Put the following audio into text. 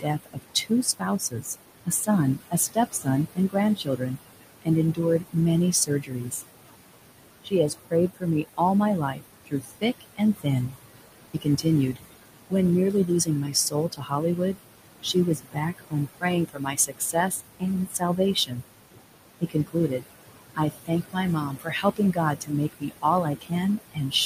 death of two spouses, a son, a stepson, and grandchildren, and endured many surgeries. She has prayed for me all my life, through thick and thin. He continued, When nearly losing my soul to Hollywood, she was back home praying for my success and salvation. He concluded, I thank my mom for helping God to make me all I can and should